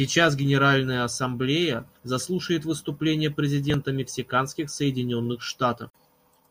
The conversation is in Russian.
Сейчас Генеральная Ассамблея заслушает выступление президента Мексиканских Соединенных Штатов.